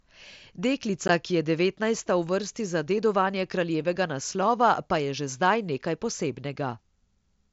Deklica, ki je devetnajsta v vrsti za dedovanje kraljevega naslova, pa je že zdaj nekaj posebnega.